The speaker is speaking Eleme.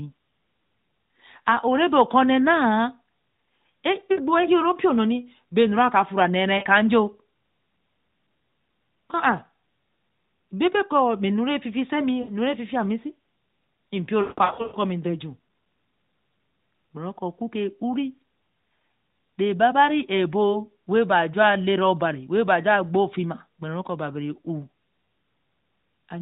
ni ã-õ re bo ko nẽa, a-õ egbo é o-rо npiо bе naro ka fune ẽ kajor ha ma yen ko me nu re fifise mi, eru re fifi ya misi, npio ra ka oro komi doju gbere ko õ ku ke õre re baba re e bo, wen baju elera obari, wen ba Ja gbo ofima, gbere ruko a babe re õ u a